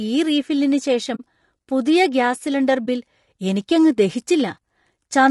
ഈ റീഫില്ലിന് ശേഷം പുതിയ ഗ്യാസ് സിലിണ്ടര്‍ ബിൽ എനിക്കങ്ങ് ദഹിച്ചില്ല.